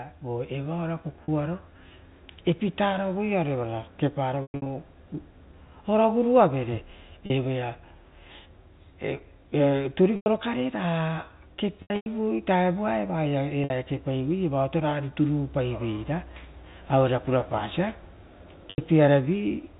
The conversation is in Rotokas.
vo evao ara kukuearo epitara avuiaro evara kepara ora guruavere evoia turigoro kare ra kepaivoi vutaita eva ra kepaivoi evaoto ra rutu ruipaivera ura purapasia kepiaravi